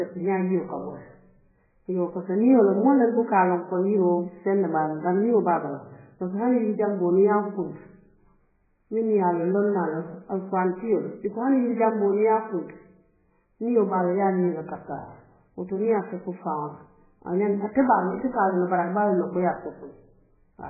seppu ñaajio ka bo le. Parise ke nio lemu i yoo moolu le muka a loŋ ko feŋ ne be a la bari nio be a la. Hani yiri janboo niŋ i ye a kuntu. Minnu ye a loŋ, lonnaalu, alikuranitiolu i ko hani yirijanboo niŋ i ye a kuntu nio be a la ie, i ye a nio le kasaara. Woto niŋ i ye a seppu faŋo la, i te a loŋ bari a be a loŋ na le ko i ye a seppuu le.